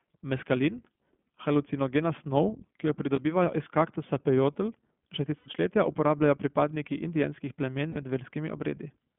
Meskalin, halucinogena snov, ki jo pridobivajo iz kaktusa pejotl, že tisočletja uporabljajo pripadniki indijanskih plemen med verskimi obredi.